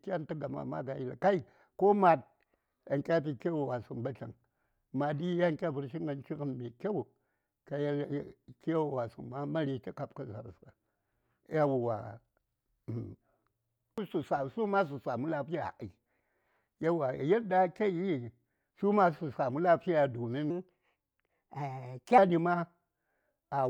kyan tə gama ma ka yeli kai ko ma:t daŋ kya fi kiwowasəŋ ɓədləŋ maɗi yan kya vərshi gən chigən mai kyau ka yeli kiwo wasəŋ ma mari tə kabkə za:rsə aeywa su ma su sami lafiya ai aeywa yadda akeyi suma su sami lafiya domin kyani ma a